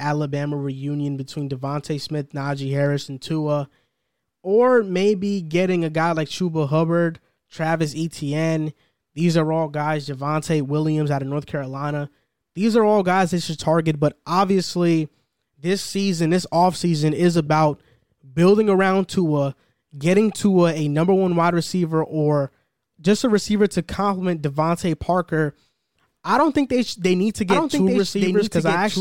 Alabama reunion between Devontae Smith, Najee Harris, and Tua or maybe getting a guy like Chuba Hubbard, Travis Etienne. These are all guys, Javonte Williams out of North Carolina. These are all guys they should target, but obviously this season, this offseason is about building around Tua, getting Tua a number one wide receiver or just a receiver to complement DeVante Parker. I don't think they sh- they need to get two receivers because I actually